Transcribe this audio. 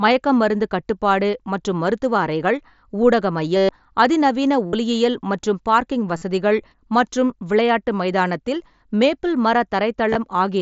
மயக்கமருந்து கட்டுப்பாடு மற்றும் மருத்துவ அறைகள், ஊடக மையம், அதிநவீன ஒலியியல் மற்றும் பார்க்கிங் வசதிகள் மற்றும் விளையாட்டு மைதானத்தில் மேப்பிள் மர தரைத்தளம்